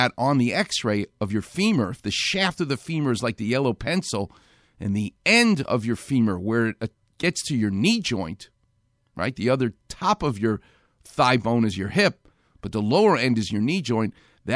on the x ray of your femur. If the shaft of the femur is like the yellow pencil, and the end of your femur, where it uh, gets to your knee joint, right? The other top of your thigh bone is your hip, but the lower end is your knee joint.